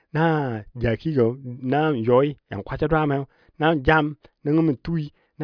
na jaki na yɔi yan kwasa dwaami na jam nəngɔ mə tui na